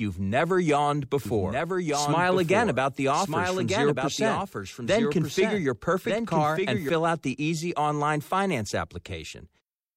you've never yawned before. Smile again about the offers from 0%. Then configure your perfect car and fill out the easy online finance application.